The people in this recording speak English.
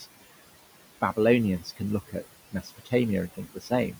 Babylonians can look at Mesopotamia and think the same.